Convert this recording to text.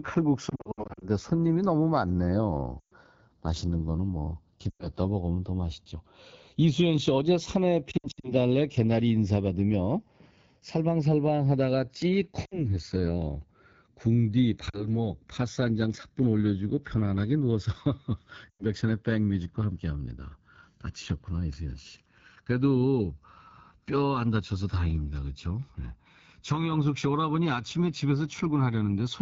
칼국수 먹으러 왔는데 손님이 너무 많네요. 맛있는 거는 뭐 기다렸다 먹으면 더 맛있죠. 이수연 씨 어제 산에 핀 진달래 개나리 인사받으며 살방살방 하다가 찌콩 했어요. 궁디, 발목, 파스 한 장 사뿐 올려주고 편안하게 누워서 인백션의 백뮤직과 함께 합니다. 다치셨구나, 이수연 씨. 그래도 뼈 안 다쳐서 다행입니다. 그렇죠? 네. 정영숙 씨 오라버니 아침에 집에서 출근하려는데